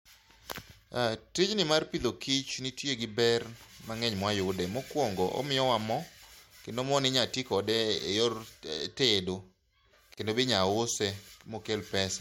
Tij ni mar pidho kich nitie gi ber mang'eny mawayude mokuongo omiyo wa mo kendo moni inyalo ti kode eyor tedo . Kendo be inyalo use mokel pesa